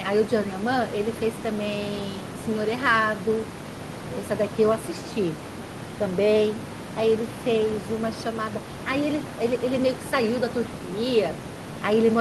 Aí o Jan Yaman, ele fez também Senhor Errado, essa daqui eu assisti também. Aí ele fez uma chamada. Aí ele, ele, ele meio que saiu da Turquia. Aí ele mora